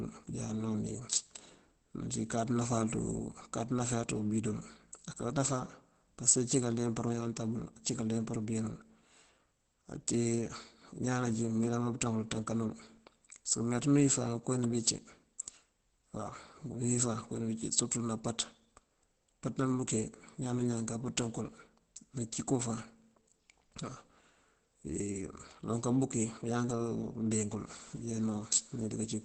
kul kënjá noŋ nine namënţi káţ náfá ţí umundu wí ţí umbidol. Aká náfá pasëk ací kaleempar bañaan untab wul, ací kaleempar beenul. Ñaan nanjín mëyëlan bá pënţënkël ţënkanël mënţ unú fáan koowína bí cí surëtú nampaţ. Nampaţ nambúke ñaan o ñaan aká pënţënkël nancí koo fáan. Naloŋ kambúke bañaan kambekël bëjáno neţa kancí